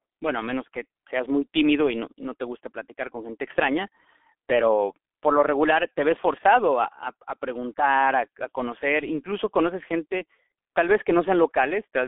bueno, a menos que seas muy tímido y no, te guste platicar con gente extraña, pero por lo regular te ves forzado a, preguntar, a conocer, incluso conoces gente tal vez que no sean locales, tal